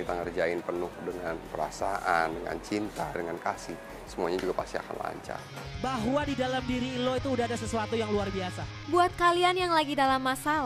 kita ngerjain penuh dengan perasaan, dengan cinta, dengan kasih, semuanya juga pasti akan lancar. Bahwa di dalam diri lo itu udah ada sesuatu yang luar biasa. Buat kalian yang lagi dalam masalah